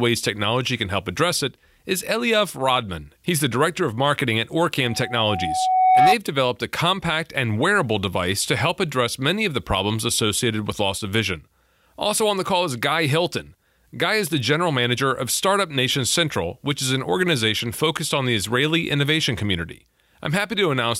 ways technology can help address it is Eliav Rodman. He's the director of marketing at Orcam Technologies, and they've developed a compact and wearable device to help address many of the problems associated with loss of vision. Also on the call is Guy Hilton. Guy is the general manager of Startup Nation Central, which is an organization focused on the Israeli innovation community. I'm happy to announce